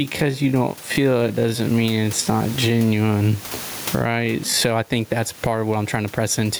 because you don't feel it doesn't mean it's not genuine, right? So I think that's part of what I'm trying to press into